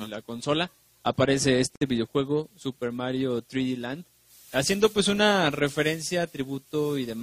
en la consola, aparece este videojuego Super Mario 3D Land haciendo pues una referencia, tributo y